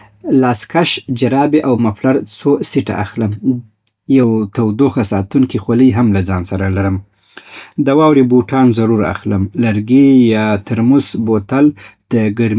لاسکش، جرابې او مفلر څو سیټه اخلم. یو تودوخه ساتونکی خولۍ هم له ځان سره لرم. د واورې بوټان ضرور اخلم. لرګي یا ترموس بوتل د ګرمې